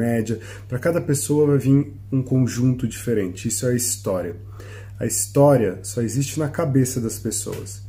Terra-média. Para cada pessoa vai vir um conjunto diferente. Isso é a história. A história só existe na cabeça das pessoas.